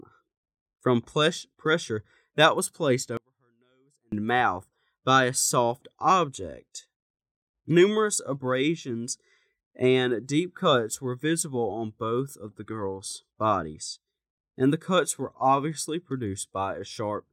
From plush pressure that was placed over and mouth by a soft object. Numerous abrasions and deep cuts were visible on both of the girls' bodies, and the cuts were obviously produced by a sharp